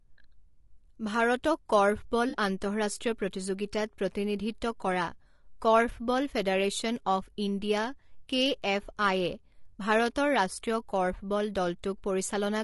ভাৰতক কৰ্ফবল আন্তঃৰাষ্ট্ৰীয় প্ৰতিযোগিতাত প্ৰতিনিধিত্ব কৰা korfball federation of India K F আইয়ে ভাৰতৰ ৰাষ্ট্ৰীয় কৰ্ফবল দলটোক পৰিচালনা